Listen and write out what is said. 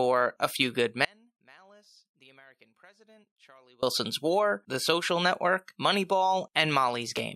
for A Few Good Men, Wilson's War, The Social Network, Moneyball, and Molly's Game.